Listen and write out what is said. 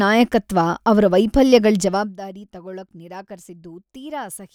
ನಾಯಕತ್ವ ಅವ್ರ ವೈಫಲ್ಯಗಳ್ ಜವಾಬ್ದಾರಿ ತಗೊಳಕ್ ನಿರಾಕರ್ಸಿದ್ದು ತೀರಾ ಅಸಹ್ಯ.